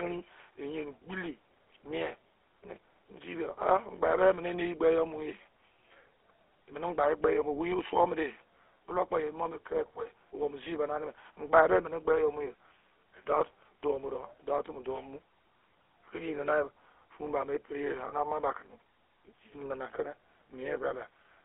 yerin, eyenrin gbelei, mien. Di bia, ah, memgbai e̱ mịnị eni eyi mọ gbe yọ mu mu dee. Maingbai be ị mịnị eni eyi gbe yọ a mumu de. Owei o sụọ ngọ dee. Bu̱lọụ kpọ ye emọ awou mini ziyi. E dau otu mọ dou mu dọ. Akị yei nana yi fun be̱ amo̱ koni priye anị ama be ama miẹn yi bra bẹ.